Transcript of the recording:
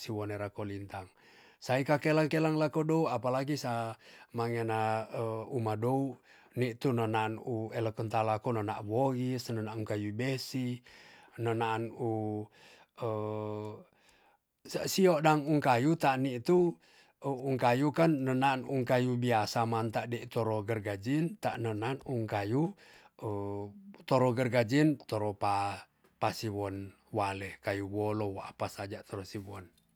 wisi wo nera kolintang sai ka kelang kelang lako dou apa lagi sa mangena uma dou nitu no naan u eleken ta lako nona woi se nena ngkayu besi nenaan u sea sio dang ung kayu ta nitu o ung kayu kan nenaan ung kayu biasa manta de toroger gajin ta nonan ung kayu to roger gajin toro pa pa siwon wale kayu wolo apa saja toro siwon